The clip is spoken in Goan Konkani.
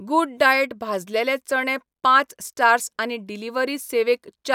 गुडडाएट भाजलेले चणे पाच स्टार्स आनी डिलिव्हरी सेवेक